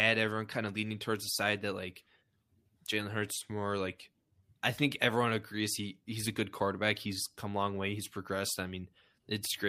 had everyone kind of leaning towards the side that like Jalen Hurts more like I think everyone agrees he he's a good quarterback. He's come a long way. He's progressed. I mean, it's great